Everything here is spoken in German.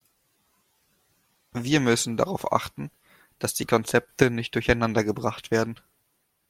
Wir müssen darauf achten, dass die Konzepte nicht durcheinander gebracht werden.